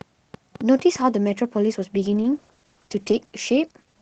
notice how the metropolis was beginning to take shape